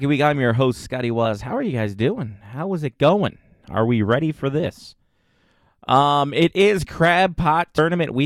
Week. I'm your host, Scotty Waz. How are you guys doing? How is it going? Are we ready for this? Um, it is Crab Pot Tournament